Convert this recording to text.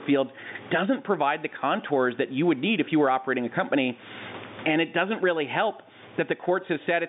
fields, doesn't provide the contours that you would need if you were operating a company. And it doesn't really help that the courts have said